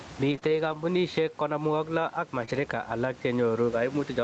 Mitei kampunisiek 56 ak mashirika alak che nyoru kaimutichoto.